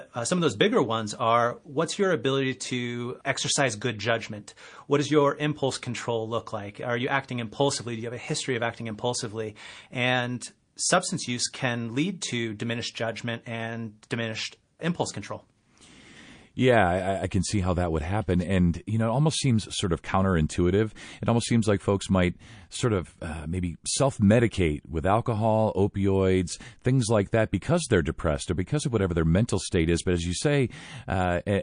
uh, some of those bigger ones are what's your ability to exercise good judgment? What does your impulse control look like? Are you acting impulsively? Do you have a history of acting impulsively? And substance use can lead to diminished judgment and diminished impulse control. Yeah, I, I, can see how that would happen. And, you know, it almost seems sort of counterintuitive. It almost seems like folks might sort of uh, maybe self medicate with alcohol, opioids, things like that because they're depressed or because of whatever their mental state is. But as you say, uh, and,